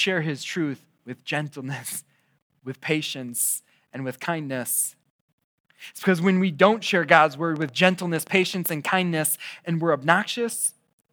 share His truth with gentleness, with patience, and with kindness. It's because when we don't share God's Word with gentleness, patience, and kindness, and we're obnoxious,